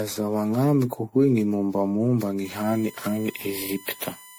Lazao agnamiko hoe gny mombamomba gny hany agny Ezipta?